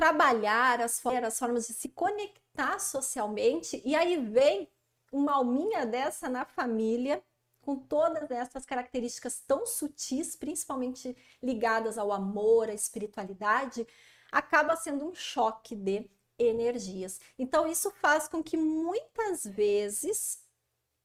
trabalhar, as as formas de se conectar socialmente. E aí vem uma alminha dessa na família, com todas essas características tão sutis, principalmente ligadas ao amor, à espiritualidade, acaba sendo um choque de energias. Então, isso faz com que muitas vezes